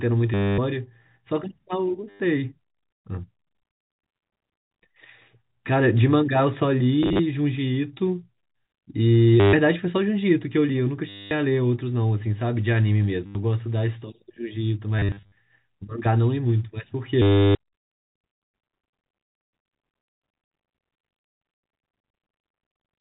tendo muita história. Só que no final eu gostei. Ah. Cara, de mangá eu só li Junji Ito E verdade foi só o Jujutsu que eu li. Eu nunca a ler outros, não, assim, sabe? De anime mesmo. Eu gosto da história do Jujutsu, mas o mangá não li muito. Mas por quê?